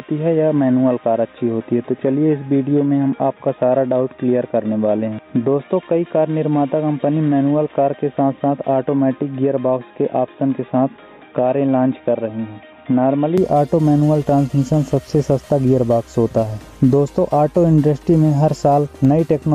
होती है या मैनुअल कार अच्छी होती है तो चलिए इस वीडियो में हम आपका सारा डाउट क्लियर करने वाले हैं दोस्तों कई कार निर्माता कंपनी मैनुअल कार के साथ साथ ऑटोमेटिक गियर बॉक्स के ऑप्शन के साथ कारें लॉन्च कर रही हैं नॉर्मली ऑटो मैनुअल ट्रांसमिशन सबसे सस्ता गियरबॉक्स होता है दोस्तों ऑटो इंडस्ट्री में हर साल नई